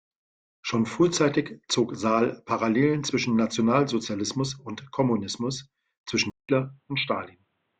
Schon frühzeitig zog Sahl Parallelen zwischen Nationalsozialismus und Kommunismus, zwischen Hitler und Stalin.